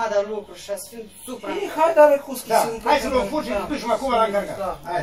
de lucruri și să fim supra. Ei, hai, dar cu da. Hai să luăm furt și da. ducem acum la încărcat. Da. Hai,